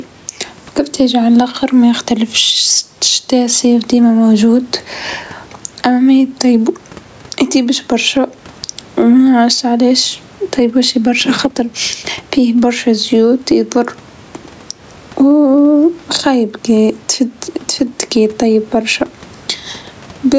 كفتاجي على لاخر ميختلفش شتا صيف ديما موجود، أما يطيبو ميطيبش برشا منعرفش علاش ميطيبوهش برشا خاطر فيه برشا زيوت يضر و خايب كا تفد تفد كيطيب برشا، باهي